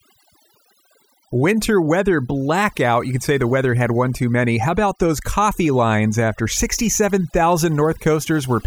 Winter weather blackout. You could say the weather had one too many. How about those coffee lines after 67,000 North Coasters were